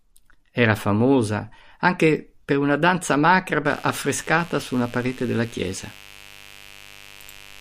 Era famosa anche una danza macabra affrescata su una parete della chiesa.